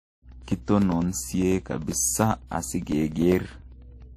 kitononsie kapisaa asikegeer